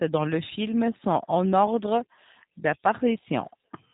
dans le film sont en ordre d'apparition.